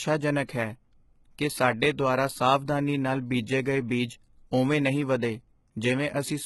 ਨਿਰਾਸ਼ਾਜਨਕ ਹੈ ਕਿ ਸਾਡੇ ਦੁਆਰਾ ਸਾਵਧਾਨੀ ਨਾਲ ਬੀਜੇ ਗਏ ਬੀਜ ਉਵੇਂ ਨਹੀਂ ਵਧੇ ਜਿਵੇਂ ਅਸੀਂ